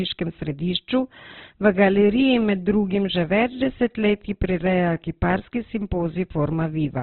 središču, v galeriji med drugim že več desetletij prirejajo kiparski simpozij Forma viva.